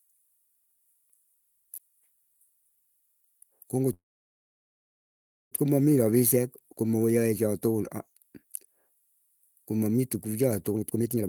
Ko ngotko mami rapisyek komoyae chatukul, komamii tukuu cha tugul kotko metinye